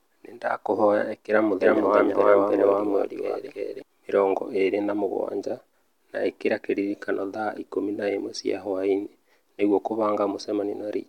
Nĩndakũhoya ĩkira mũthenya wa mbere wa mweri wa kerĩ mĩrongo ĩĩrĩ na mũgwanja na ĩkira kĩririkano thaa ikũmi na ĩmwe cia hwaĩinĩ nĩguo kũbanga mũcemanio na